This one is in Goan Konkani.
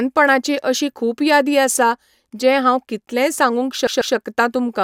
ल्हानपणाची अशी खूब यादी आसा जे हांव कितलेय सागूंक शकतां तुमकां.